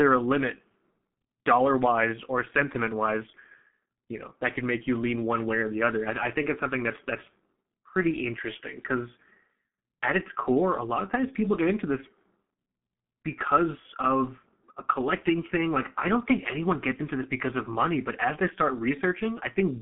there a limit, dollar wise or sentiment wise? you know that could make you lean one way or the other. I, I think it's something that's that's pretty interesting because at its core, a lot of times people get into this because of a collecting thing. Like I don't think anyone gets into this because of money, but as they start researching, I think